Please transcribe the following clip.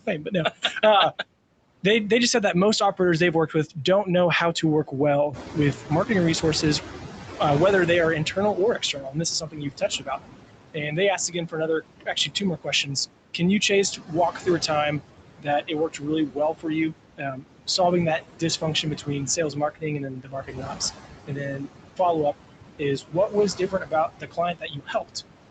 of Fame, but no. Uh, they they just said that most operators they've worked with don't know how to work well with marketing resources, uh, whether they are internal or external. And this is something you've touched about. And they asked again for another, actually two more questions. Can you Chase walk through a time that it worked really well for you, um, solving that dysfunction between sales and marketing, and then the marketing and ops, and then follow up is what was different about the client that you helped to